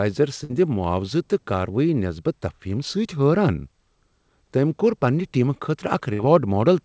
سند معاوضہٕ تہٕ کاروٲیی نسبت تفہیم سۭتۍ حیران۔ تٔمۍ کوٚر پننہ ٹیمہ خٲطرٕ اکھ ریوارڈ ماڈل